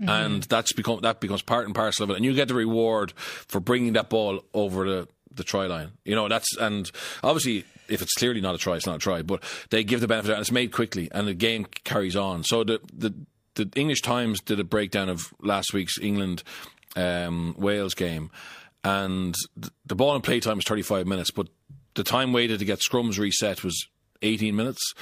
Mm-hmm. And that's become that becomes part and parcel of it. And you get the reward for bringing that ball over the the try line. You know that's and obviously if it's clearly not a try, it's not a try. But they give the benefit, and it's made quickly, and the game carries on. So the the the English Times did a breakdown of last week's England um, Wales game, and the ball and play time was 35 minutes, but the time waited to get scrums reset was 18 minutes.